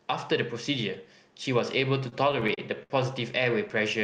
after the procedure she was able to tolerate the positive airway pressure